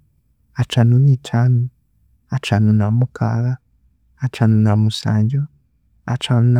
nisathu, athanu namukagha, athanu musanju, athanu